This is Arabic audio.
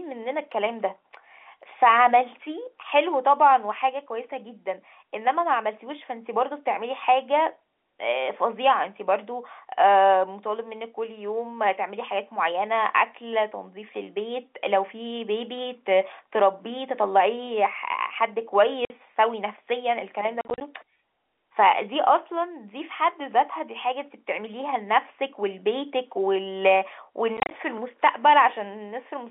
مننا الكلام ده فعملتيه حلو طبعا وحاجة كويسة جدا انما ما عملتيهوش فانت برضو بتعملي حاجة آه، فظيعة انت برضو آه، مطالب منك كل يوم تعملي حاجات معينة اكل تنظيف للبيت لو في بيبي ت- تربيه تطلعيه ح- حد كويس سوي نفسيا الكلام ده كله فدي اصلا دي في حد ذاتها دي حاجة انت بتعمليها لنفسك ولبيتك وال... والناس في المستقبل عشان الناس في